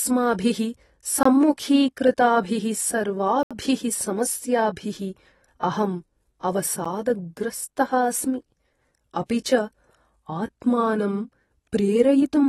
अस्माभिः सम्मुखीकृताभिः सर्वाभिः समस्याभिः अहं अवसादग्रस्तः अस्मि, अपि च आत्मानं प्रेरयितुं